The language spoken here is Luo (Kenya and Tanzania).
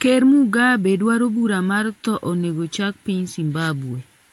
ker Mugabe dwaro bura mar thoo onego chak piny Zimbambwe